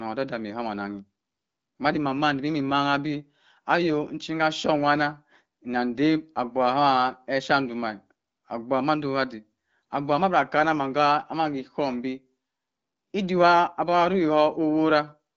odam-dami komo onnan-a, ayo nchika shop kanna nda dawi abgubha ma shop dumma, abgubhu mando kada abgubha mado ka da okanna man ka k'phọhm bi idum=w abong arowi orowa